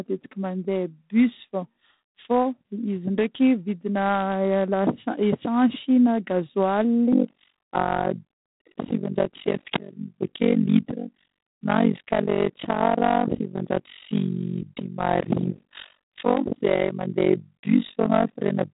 matetiky mandeha bus fogna fô izy ndreky vidina lasa- essence na gazoil a sivinjato sy efatra arivo litra na izy koà le tsara sivinjato sy dimarivo fô zehe mandeha bus fogna frais-na